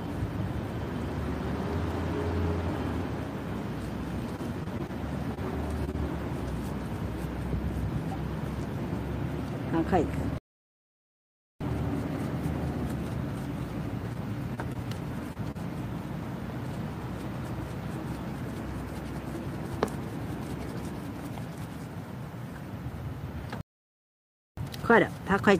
快！快了，他快